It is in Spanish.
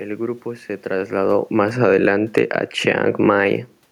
el grupo se trasladó, más adelante, a Chiang Mai.